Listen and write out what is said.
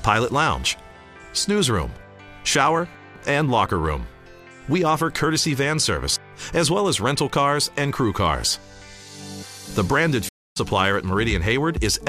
pilot lounge, snooze room, shower, and locker room. We offer courtesy van service, as well as rental cars and crew cars. The branded supplier at Meridian Hayward is